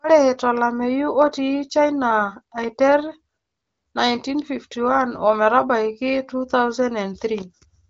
ore tolameyu otiii china aiter 1951 o metabaik 2003